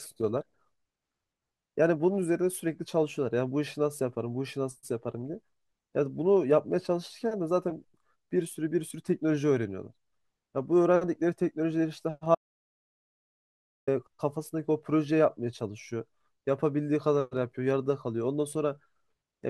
istiyorlar. Yani bunun üzerine sürekli çalışıyorlar. Yani bu işi nasıl yaparım, bu işi nasıl yaparım diye. Yani bunu yapmaya çalışırken de zaten bir sürü bir sürü teknoloji öğreniyorlar. Ya bu öğrendikleri teknolojileri işte e, kafasındaki o projeyi yapmaya çalışıyor. Yapabildiği kadar yapıyor, yarıda kalıyor. Ondan sonra